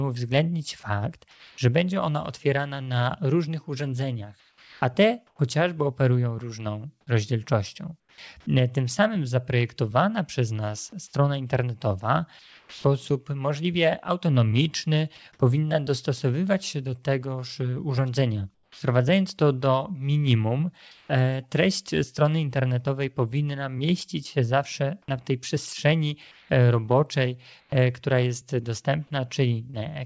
uwzględnić fakt, że będzie ona otwierana na różnych urządzeniach, a te chociażby operują różną rozdzielczością. E, tym samym zaprojektowana przez nas strona internetowa w sposób możliwie autonomiczny powinna dostosowywać się do tegoż urządzenia. Sprowadzając to do minimum, e, treść strony internetowej powinna mieścić się zawsze na tej przestrzeni e, roboczej, która jest dostępna, czyli na